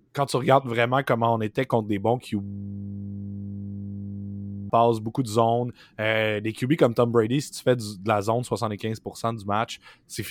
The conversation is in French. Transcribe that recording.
quand tu regardes vraiment comment on était contre des bons QB, passe, beaucoup de zones. Euh, des QB comme Tom Brady, si tu fais de la zone 75% du match, c'est